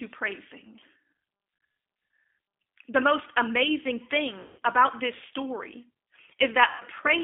to praising. The most amazing thing about this story is that praise